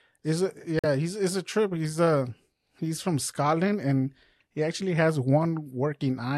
Is yeah, he's it's a trip. He's uh he's from Scotland and he actually has one working eye